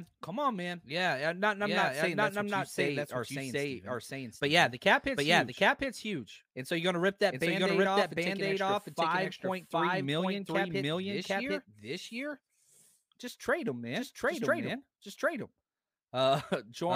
Come on, man. Yeah, I'm not I'm not saying that's what you say are saying, Steven. But yeah, the cap hit's huge. And so you're going to rip that band-aid off and take an extra 5.3 million cap hit this year? Just trade them, man. Just trade them.